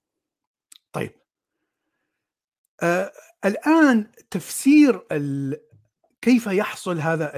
طيب الآن تفسير كيف يحصل هذا